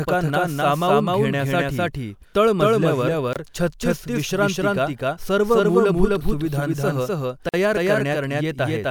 पथकांना सामावून घेण्यासाठी तळमजल्यावर छत्तीस विश्रांतिका सर्व मूलभूत सुविधांसह तयार करण्यात येत आहेत.